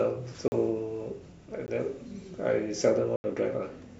ah so I never I seldom want to drive ah